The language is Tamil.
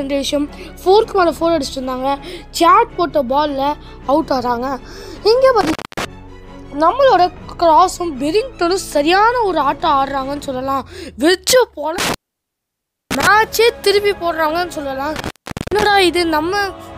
வேண்டிய விஷயம் ஃபோர்க்கு மேலே ஃபோர் அடிச்சுட்டு இருந்தாங்க சேட் போட்ட பாலில் அவுட் ஆகிறாங்க இங்கே நம்மளோட கிராஸும் பெரிங்டனும் சரியான ஒரு ஆட்டம் ஆடுறாங்கன்னு சொல்லலாம் வெச்சு பொழந்து மேட்சே திருப்பி போடுறாங்கன்னு சொல்லலாம் என்னடா இது நம்ம